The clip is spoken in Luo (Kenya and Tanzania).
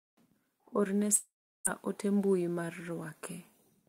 Orne ote mbui mar ruake.